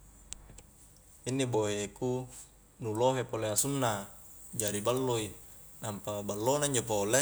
inni boheku nu lohe pole asunna jari ballo i nampa ballo na injo pole